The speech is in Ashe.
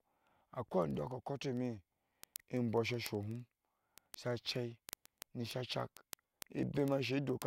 sha cei nisha cak ebema she dokka